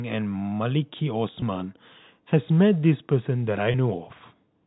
and Maliki Osman has met this person that I know of